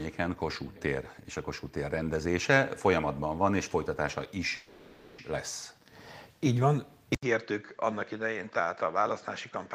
környéken, Kossuth tér és a Kossuth tér rendezése folyamatban van, és folytatása is lesz. Így van, ígértük annak idején, tehát a választási kampány vagy a citromháztól